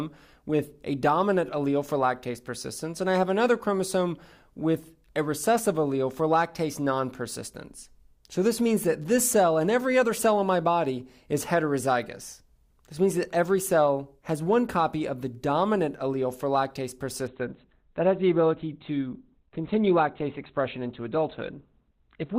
with a dominant allele for lactase persistence, and I have another chromosome with a recessive allele for lactase non-persistence. So this means that this cell and every other cell in my body is heterozygous. This means that every cell has one copy of the dominant allele for lactase persistence that has the ability to continue lactase expression into adulthood. If